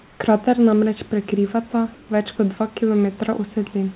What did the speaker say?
Krater namreč prekrivata več kot dva kilometra usedlin.